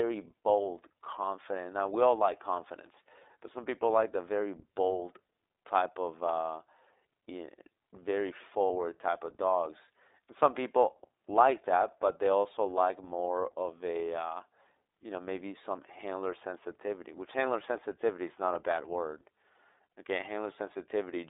bold, confident. Now, we all like confidence, but some people like the very bold type of, uh, you know, very forward type of dogs. Some people like that, but they also like more of a uh, you know, maybe some handler sensitivity, which handler sensitivity is not a bad word. Okay, handler sensitivity